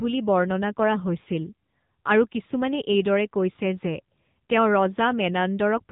বুলি বৰ্ণনা কৰা হৈছিল, আৰু কিছুমানে এইদৰে কৈছে যে তেওঁ ৰজা মেনান্দৰক